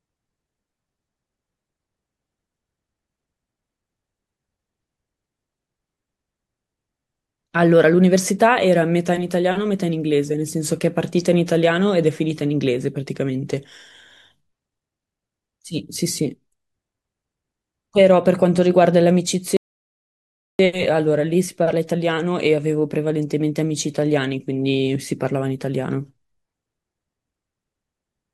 Allora, l'università era metà in italiano, metà in inglese, nel senso che è partita in italiano ed è finita in inglese praticamente. Sì, sì, sì. Però per quanto riguarda le amicizie, allora lì si parla italiano e avevo prevalentemente amici italiani, quindi si parlava in italiano.